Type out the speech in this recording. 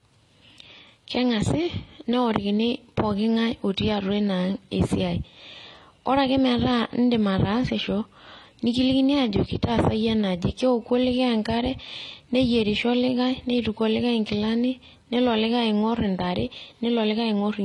Keng'asi neorikini pooking'ae otii atua inang' esiai. Ore ake metaa iidim ataasisho, nikilikini ajoki, tasayie enaje. Keoku likae enkare, neyierisho likae, neituk likae nkilani, neno olikae aing'or intare, nelo olikae aing'or